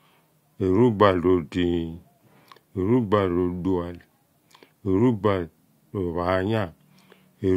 erubal roeliing erubaal rodual erubaal rophaanya